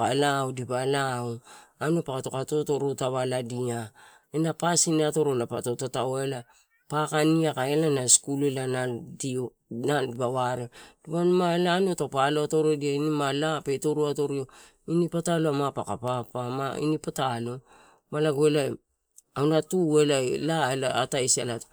kae lao, anua patoko totorutavaladia ena pasin atorola pato tatau, paka, niaka elae ena skul di elae di wareau dipa numa anua anua taupe alo atorodia uma laa. Pe toru atorio, ini pataloai ma paka papa, ma ini patalo malago elae, auna tu elae ma laa elae ataisalato,